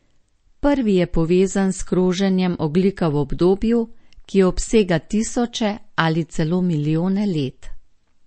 Prvi je povezan s kroženjem ogljika v obdobju, ki obsega tisoče ali celo milijone let.